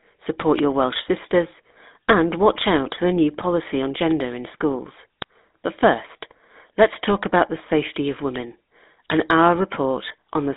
support your Welsh sisters, and watch out for the new policy on gender in schools. But first, let's talk about the safety of women an hour report on the